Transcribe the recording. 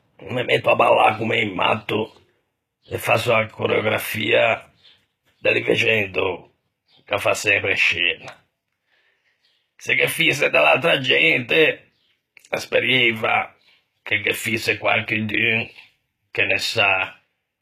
me metto à ballâ con un matto, e fasso a coreografia de l'invexendou, che a fa sempre scena. Se ghe fïse de l'atra gente, sperieiva che ghe fïse quarchidun che ne sa